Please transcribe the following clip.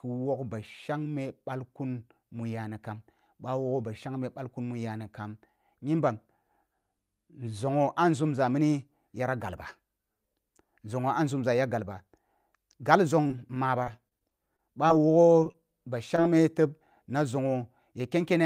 ki wog ba shagme bəkun mu yani kam ba wogho ba shangme balkun mu yani kan nyimban zongho ah nzuuza mini yara gal ba zongho ah nzumza ya gual ba gal zong maba bah wogho ba shangme teb na zongho ya ken kene